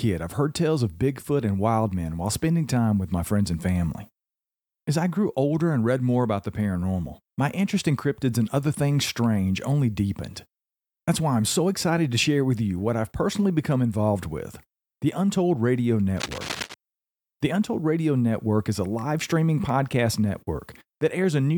kid, I've heard tales of Bigfoot and wild men while spending time with my friends and family. As I grew older and read more about the paranormal, my interest in cryptids and other things strange only deepened. That's why I'm so excited to share with you what I've personally become involved with the Untold Radio Network. The Untold Radio Network is a live streaming podcast network that airs a new